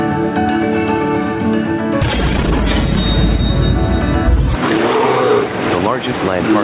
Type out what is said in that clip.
largest land